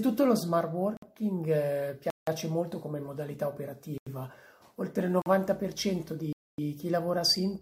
lo smart working eh, piace molto come modalità operativa. Oltre il 90% di chi lavora a Sintra